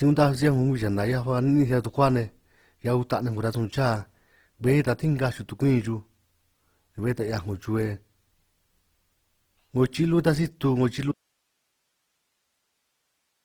untaj si 'hiaj 'ngo ngwii chana hiaj ba ni'ninj riñan tukua nej, hiaj uta nej 'ngo rasun chá bé tan tín ngaj xuj tukwin chuj, bé ta 'hiaj 'ngo chuhue 'ngo chilu itaj si tu 'ngo chilu